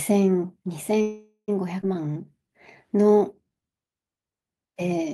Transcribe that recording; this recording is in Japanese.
2000、2500万の、え